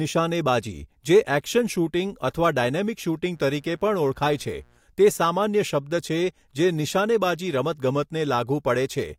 નિશાનેબાજી, જે action shooting અથવા dynamic shooting તરીકે પણ ઓળખાય છે, તે સામાન્ય શબ્દ છે જે નિશાનેબાજી રમતગમતને લાગુ પડે છે